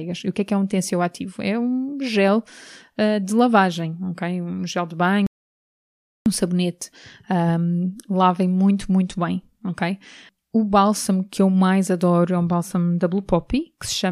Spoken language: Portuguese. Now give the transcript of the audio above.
E o que é que é um tensioativo? ativo? É um gel uh, de lavagem, ok? Um gel de banho, um sabonete. Um, lavem muito, muito bem, ok? O bálsamo que eu mais adoro é um bálsamo da Blue Poppy, que se chama